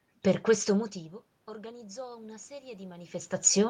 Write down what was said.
Per questo motivo organizzò una serie di manifestazioni in